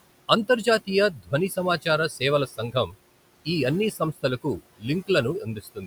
అంతర్జాతీయ ధ్వని సమాచార సేవల సంఘం ఈ అన్ని సంస్థలకు లింక్లను అందిస్తుంది.